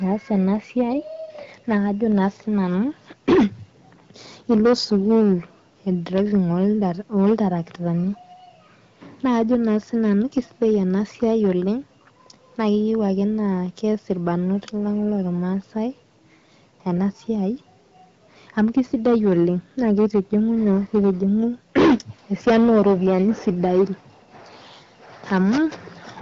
ataasa enasiai na kajo sinanu ilo sukul na kajo sinanu keyieu nakeas irbarnot lang lormaasai enasia amu kisidai oleng na kitijingi esiana oropiyiani sidain amu